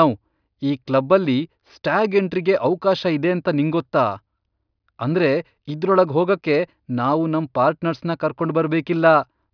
ಈ ಕ್ಲಬ್ಬಲ್ಲಿ ಸ್ಟ್ಯಾಗ್ ಎಂಟ್ರಿಗೆ ಅವ್ಕಾಶ ಇದೇಂತ ನಿಂಗೊತ್ತಾ? ಅಂದ್ರೆ ಇದ್ರೊಳಗ್ ಹೋಗಕ್ಕೆ ನಾವು ನಮ್ ಪಾರ್ಟ್ನರ್ಸ್ನ ಕರ್ಕೊಂಡ್ಬರ್ಬೇಕಿಲ್ಲ,